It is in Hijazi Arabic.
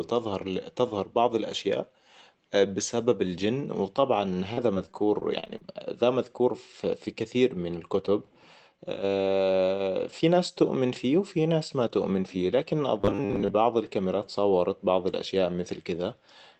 تظهر تظهر بعض الأشياء بسبب الجن وطبعاً هذا مذكور يعني ذا مذكور في كثير من الكتب ناس تؤمن فيه وفيه ناس ما تؤمن فيه كن أظن بعض الكاميرات صورت بعض الاشياء مثل كذا